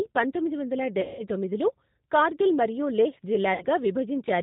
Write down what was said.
పంతొమ్మిది వందల తొమ్మిదిలో కార్గిల్ మరియు లేహ్ జిల్లాలుగా విభజించారు.